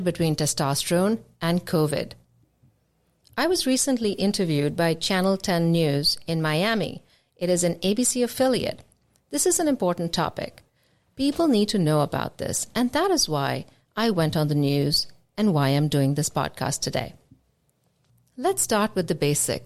between testosterone and COVID. I was recently interviewed by Channel 10 News in Miami. It is an ABC affiliate. This is an important topic. People need to know about this, and that is why I went on the news and why I'm doing this podcast today. Let's start with the basics.